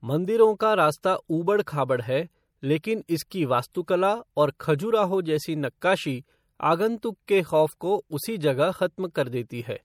मंदिरों का रास्ता ऊबड़ खाबड़ है, लेकिन इसकी वास्तुकला और खजुराहो जैसी नक्काशी आगंतुक के खौफ को उसी जगह खत्म कर देती है।